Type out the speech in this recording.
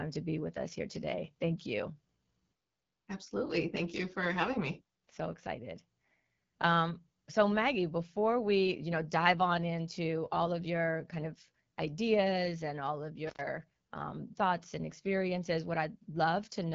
to be with us here today. Thank you. Absolutely. Thank you for having me. So excited. Um, so, Maggie, before we, you know, dive on into all of your kind of ideas and all of your um, thoughts and experiences, what I'd love to